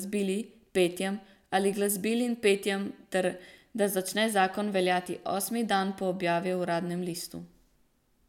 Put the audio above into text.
glasbili, petjem ali glasbili in petjem ter da začne zakon veljati osmi dan po objavi v uradnem listu.